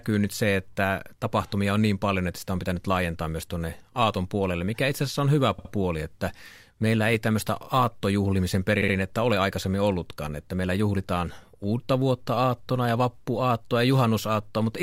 näkyy nyt se, että tapahtumia on niin paljon, että sitä on pitänyt laajentaa myös tuonne Aaton puolelle, mikä itse asiassa on hyvä puoli, että meillä ei tämmöistä aattojuhlimisen perinnettä ole aikaisemmin ollutkaan, että meillä juhlitaan uutta vuotta aattona ja vappuaattoa ja juhannusaattoa, mutta